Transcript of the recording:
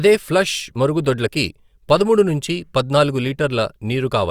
అదే ఫ్లష్ మరుగుదొడ్లకి పదమూడు నుంచి పద్నాలుగు లీటర్ల నీరు కావాలి.